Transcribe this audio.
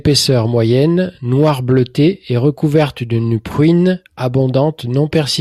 d'épaisseur moyenne, noire bleutée, et recouverte d'une pruine abondante non